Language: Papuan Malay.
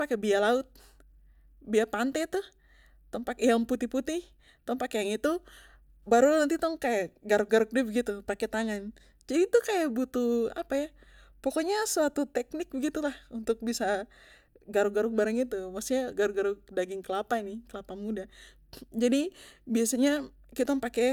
pake bia laut bia pante tuh yang putih putih tong pake yang itu baru nanti tong kaya garuk garuk de begitu pake tangan jadi itu kaya butuh apa pokoknya suatu teknik begitulah untuk bisa garuk garuk barang itu maksudnya garuk garuk daging kelapa nih kelapa muda jadi biasanya kitong pake